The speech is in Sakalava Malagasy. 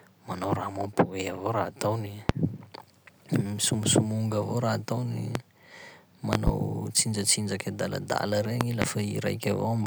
manao raha mampomoehy avao raha ataony, m- misomosomonga avao raha ataony, manao tsinjatsinjaky adaladala regny lafa i raiky avao